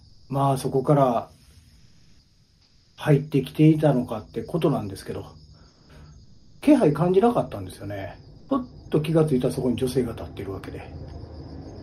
まあそこから入ってきていたのかってことなんですけど、気配感じなかったんですよね。ほっと気がついたらそこに女性が立ってるわけで。